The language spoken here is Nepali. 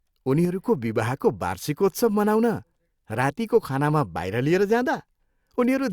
उनीहरूको विवाहको वार्षिकोत्सव मनाउन रातीको खानामा बाहिर लिएर जाँदा उनीहरू